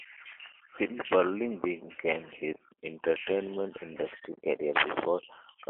Silberling began his entertainment industry career before